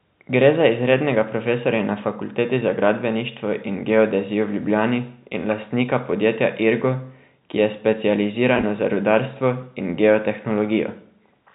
Gre za izrednega profesorja na Fakulteti za gradbeništvo in geodezijo v Ljubljani in lastnika podjetja Irgo, ki je specializirano za rudarstvo in geotehnologijo.